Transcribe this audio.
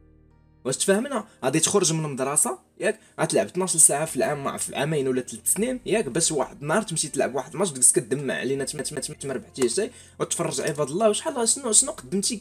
واش تفهمنا غادي تخرج من المدرسه ياك غتلعب 12 ساعه في العام مع في عامين ولا ثلاث سنين ياك باش واحد النهار تمشي تلعب واحد الماتش تجلس كدمع علينا تماك حيت ما ربحتيش شي وتفرج عباد الله وشحال شنو شنو قدمتي